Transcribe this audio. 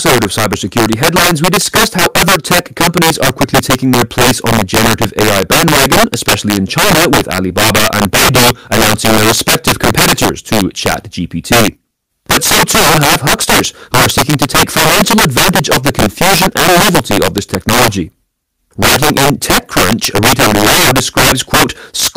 episode of Cybersecurity Headlines, we discussed how other tech companies are quickly taking their place on the generative AI bandwagon, especially in China, with Alibaba and Baidu announcing their respective competitors to ChatGPT. But so too have hucksters, who are seeking to take financial advantage of the confusion and novelty of this technology. Writing in TechCrunch, Arita Liao describes, quote,